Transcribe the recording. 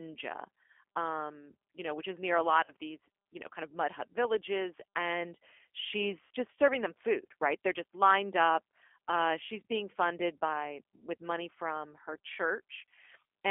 Jinja, um, you know, which is near a lot of these you know, kind of mud hut villages, and she's just serving them food, right? They're just lined up. Uh, she's being funded by with money from her church.